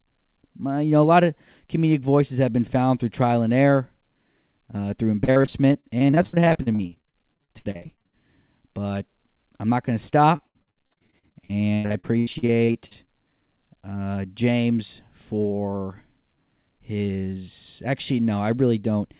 My, you know, a lot of comedic voices have been found through trial and error, uh, through embarrassment, and that's what happened to me today. But I'm not gonna stop, and I appreciate uh, James for his. Actually, no, I really don't